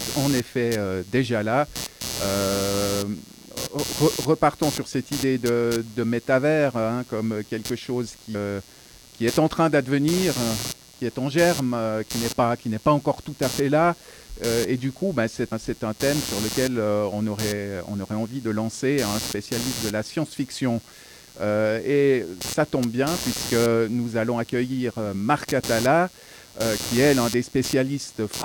en effet euh, déjà là. Euh, repartons sur cette idée de, métavers hein, comme quelque chose qui, qui est en train d'advenir qui est en germe, euh, qui n'est pas, qui n'est pas encore tout à fait là. Euh, et du coup, bah, c'est c'est un thème sur lequel euh, on aurait, on aurait envie de lancer un spécialiste de la science-fiction. et ça tombe bien puisque nous allons accueillir Marc Atala, qui est l'un des spécialistes